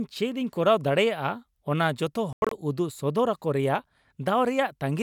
ᱪᱮᱫ ᱤᱧ ᱠᱚᱨᱟᱣ ᱫᱟᱲᱮᱹᱭᱟᱜᱼᱟ ᱚᱱᱟ ᱡᱚᱛᱚ ᱦᱚᱲ ᱩᱫᱩᱜ ᱥᱚᱫᱚᱨ ᱟᱠᱚ ᱨᱮᱭᱟᱜ ᱫᱟᱣ ᱨᱮᱭᱟᱜ ᱛᱟᱺᱜᱤ